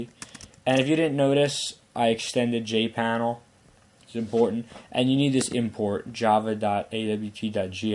And if you didn't notice, I extended JPanel. It's important. And you need this import java.awt.geom